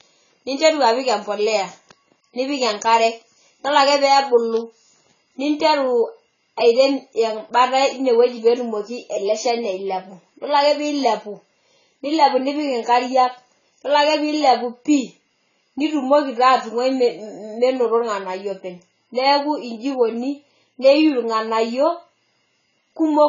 Ninteru apik empolea. Nipik enkare. Yiolo ake pebulu, ninteru airem embata inewueji petumoki ele shani ailepu. Yiolo ake pilepu, nilepu nipik inkariak. Yiolo ake pilepu pi, nitumoki taa atung'ai menoto irng'anayio openy. Neeku iji ikoni. Neyu irng'anayio, kumok